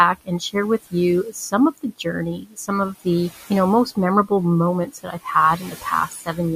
back and share with you some of the journey, some of the, you know, most memorable moments that I've had in the past 7